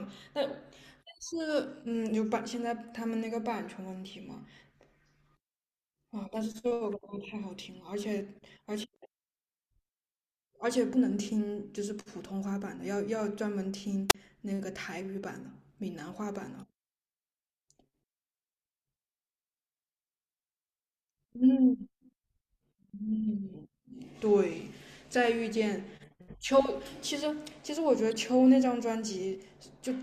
但。是，嗯，有版，现在他们那个版权问题嘛，啊，但是这首歌太好听了，而且，而且，而且不能听就是普通话版的，要要专门听那个台语版的、闽南话版的。嗯，对，再遇见秋，其实其实我觉得秋那张专辑就